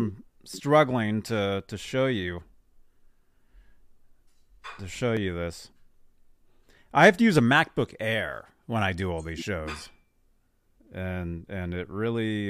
I'm struggling to to show you to show you this. I have to use a MacBook Air when I do all these shows. And and it really